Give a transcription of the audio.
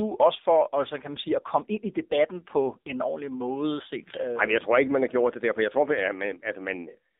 du også for og så kan man sige, at komme ind i debatten på en ordentlig måde set? Øh... Ej, men jeg tror ikke, man har gjort det der, for Jeg tror, at man, altså, man,